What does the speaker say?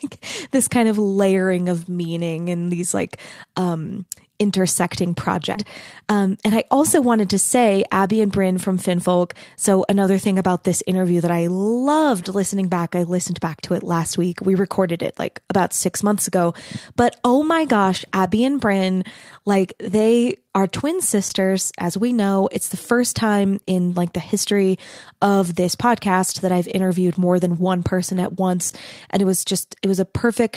like this kind of layering of meaning and these like um intersecting projects. um, and I also wanted to say Abby and Bryn from Finfolk. So another thing about this interview that I loved listening back. I listened back to it last week. We recorded it like about six months ago. But oh my gosh, Abby and Bryn, like they are twin sisters, as we know. It's the first time in like the history of this podcast that I've interviewed more than one person at once. And it was just it was a perfect